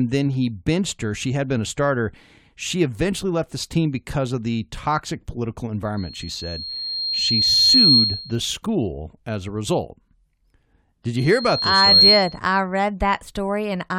and then he benched her. She had been a starter. She eventually left this team because of the toxic political environment, she said. She sued the school as a result. Did you hear about this? I story? did. I read that story and I